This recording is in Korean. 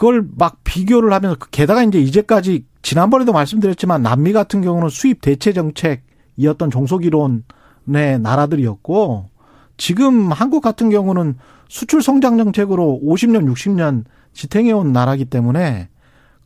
막 비교를 하면서 그 게다가 이제 이제까지 지난번에도 말씀드렸지만 남미 같은 경우는 수입 대체 정책이었던 종속이론의 나라들이었고 지금 한국 같은 경우는 수출 성장 정책으로 50년, 60년 지탱해온 나라기 때문에